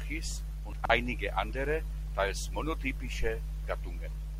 "Orchis" und einige andere, teils monotypische Gattungen.